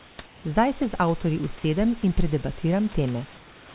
Zdaj se z avtorji usedem in predebatiram teme.